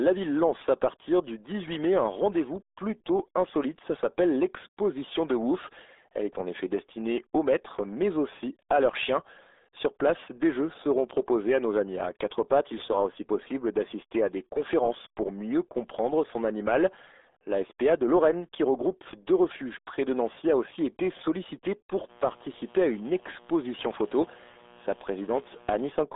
ville lance à partir du 18 mai un rendez-vous plutôt insolite, ça s'appelle l'exposition de Wouf. Elle est en effet destinée aux maîtres, mais aussi à leurs chiens. Sur place, des jeux seront proposés à nos amis à quatre pattes. Il sera aussi possible d'assister à des conférences pour mieux comprendre son animal. La SPA de Lorraine, qui regroupe deux refuges près de Nancy, a aussi été sollicitée pour participer à une exposition photo. Sa présidente Annie Cinco